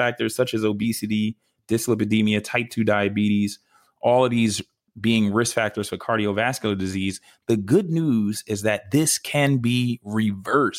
factors such as obesity, dyslipidemia, type 2 diabetes, all of these being risk factors for cardiovascular disease. The good news is that this can be reversed